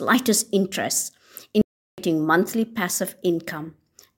slightest interest in creating monthly passive income,